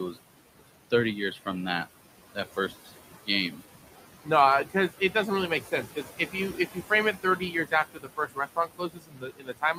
was 30 years from that that first game. No, because it doesn't really make sense. Because if you if you frame it 30 years after the first restaurant closes in the in the timeline,